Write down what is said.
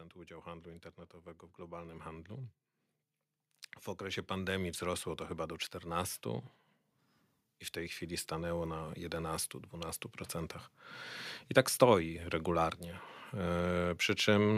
udział handlu internetowego w globalnym handlu. W okresie pandemii wzrosło to chyba do 14 i w tej chwili stanęło na 11-12%. I tak stoi regularnie. Yy, przy czym